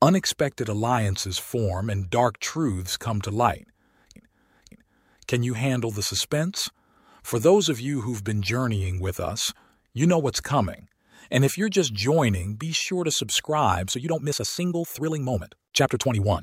unexpected alliances form and dark truths come to light. Can you handle the suspense? For those of you who've been journeying with us, you know what's coming. And if you're just joining, be sure to subscribe so you don't miss a single thrilling moment. Chapter 21